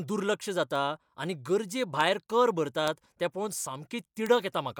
दुर्लक्ष जाता आनी गरजेभायर कर भरतात तें पळोवन सामकी तिडक येता म्हाका.